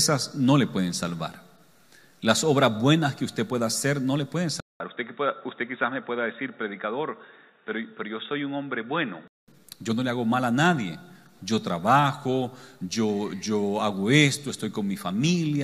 riquezas no le pueden salvar. Las obras buenas que usted pueda hacer no le pueden salvar. Usted, que pueda, usted quizás me pueda decir, predicador, pero, pero yo soy un hombre bueno. Yo no le hago mal a nadie. Yo trabajo, yo, yo hago esto, estoy con mi familia,